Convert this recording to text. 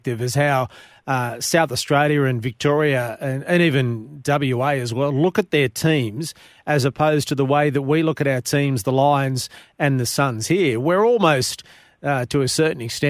is how uh, South Australia and Victoria and, and, even WA as well look at their teams as opposed to the way that we look at our teams, the Lions and the Suns here. We're almost. Uh, to a certain extent,